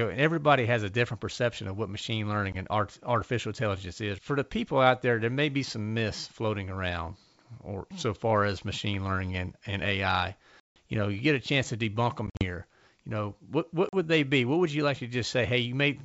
go. And everybody has a different perception of what machine learning and art, artificial intelligence is. For the people out there, there may be some myths floating around, or so far as machine learning and, and AI. You know, you get a chance to debunk them here. You know, what what would they be? What would you like to just say? Hey, you may